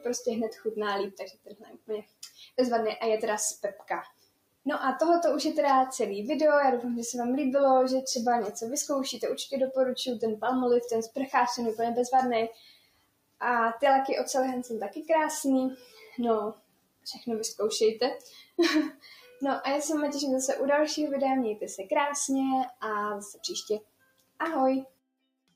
prostě hned chutná líp, takže tenhle je úplně bezvadný a je teda z pepka. No a tohoto už je teda celý video, já doufám, že se vám líbilo, že třeba něco vyzkoušíte, určitě doporučuji ten palmoliv, ten sprcháč, ten úplně bezvadný. A ty laky od Solhen jsou taky krásný, no všechno vyzkoušejte. No a já se těším zase u dalšího videa, mějte se krásně a zase příště. Ahoj!